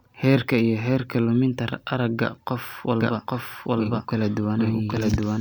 Heerka iyo heerka luminta aragga qof walba way ku kala duwan yihiin.